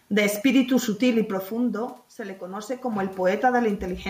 De espíritu sutil y profundo, se le conoce como "el poeta de la